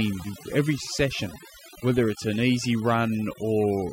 means every session, whether it's an easy run or